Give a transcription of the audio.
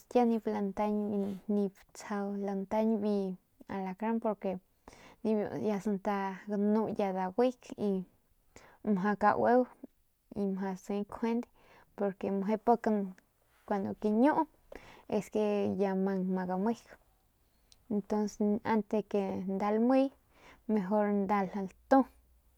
kiau nip tsjau lantaiñ biu alacran porque ya santa ganu ya daguik majau kaueu y mjau siy nkjande pero mje pak kuaju kiñuu y es que mag ma gamik ntos antes de magamik mejor nda latu